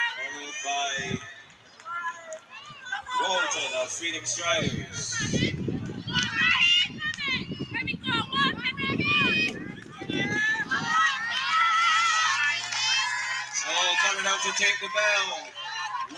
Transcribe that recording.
Followed by Walton of Freedom Striders. So coming out to take the bell.